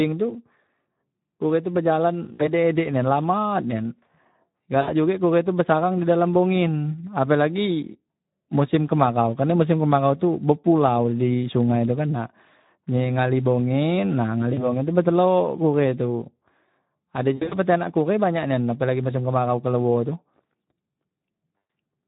tu kure tu bejalan medek edek na lambat nian, galak juge kure tu besarang di dalam bungin ape lagi musim kemarau karne musim kemarau tu bepulau di sungai tu kan, na nye ngali bongen nah ngali bongen tu betelok kure tu ade juge betanak kure banyak nian ape lagi musim kemarau keluo tu.